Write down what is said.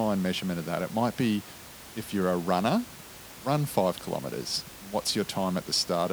measurement of that? It might be if you're a runner, run five kilometers. What's your time at the start